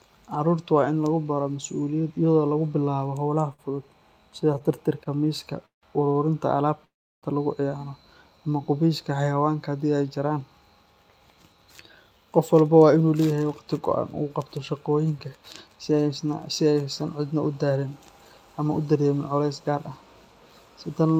Caruurta waa in lagu baraa masuuliyad iyadoo lagu bilaabo howlaha fudud sida tirtirka miiska, ururinta alaabta lagu ciyaaro, ama qubeyska xayawaanka haddii ay jiraan. Qof walba waa in uu leeyahay waqti go'an oo uu qabto shaqooyinkiisa si aysan cidna u daalin ama u dareemin culays gaar ah. Si tan